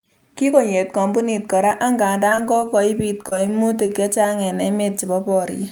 Kikoyet kompunit kora angandan kokoiibit koimutik chechang en emet chebo boriet.